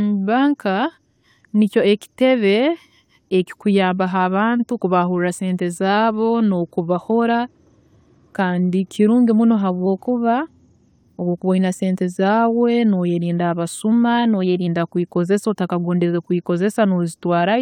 Bank nikyo ekitebe ekikuyambaho abantu kubaahurra sente zaaho nokubahora kandi kirungi muno habwokuba, obu orikuba oyine sente zaawe, noyerinda abasuma, noyerinda kwikozesa otakagondeze kwikozesa nozitwaarayo